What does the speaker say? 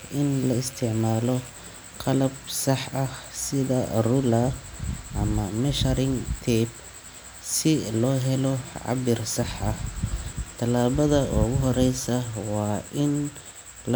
in la isticmaalo qalab sax ah sida ruler ama measuring tape. Si loo helo cabir sax ah. Tallaabada oo u horreysa waa in